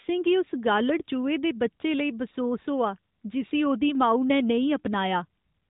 अ'सेंगी उस गालढ़ चूहे दे बच्चे लेई बसोस होआ जिस्सी ओह्दी माऊ ने नेईं अपनाया।